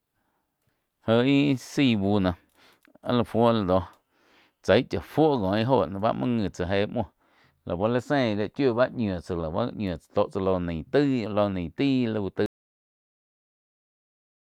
Je ih-ih buh noh áh la fuo la doh chái cha fuo ko ih jo no bá muo ngi tsá éh muóh lau li sein chiu bá miu tsá la bá tó tsá lo nain tai lau tai